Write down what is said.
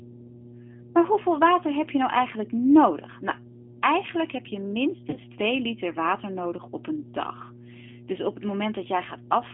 Maar hoeveel water heb je nou eigenlijk nodig? Nou, Eigenlijk heb je minstens 2 liter water nodig op een dag. Dus op het moment dat jij gaat